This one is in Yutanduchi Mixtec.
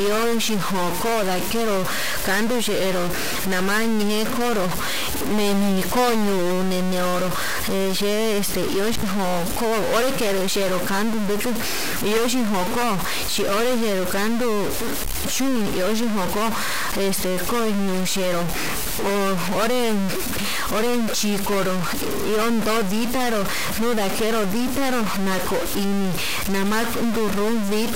iho chikojoda keruu kandu xhenru nama ñe'e konró meni koño neneniro neye'e este iho xhikon, onre kiero kanduku iho xhiko ko'o xhi onre kenru kanduu chun iho xhiko koko, este koo ñuxhero ho onren onren chikoro iho niun nditaro nuu ndakeru nditaru nako ini kama ko'o iho